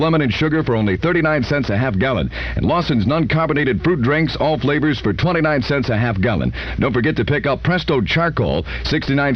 lemon and sugar for only 39 cents a half gallon. And Lawson's non carbonated fruit drinks, all flavors, for 29 cents a half gallon. Don't forget to pick up Presto Charcoal, 69